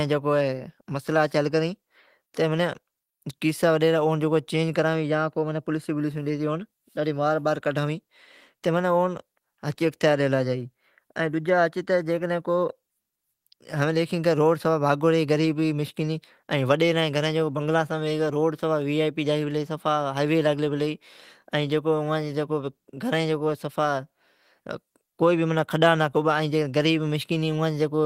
جکو مسلا ھچ حل کری کیسا وڈیرا اون چینج کراوین پولیسین ڈیتی ڈاڈھی مار کڈھاوین۔ روڈ جکو بھاجوڑا ہے، ائین وڈیران جی بنگلان سامین جائی اوی وی آء پی ھی، ائین سفا ھاء وئی لاگلی پلی ھی۔ اوان جی گھرین نکو کھڈا نکو کھبا۔ غریب مسکین ھی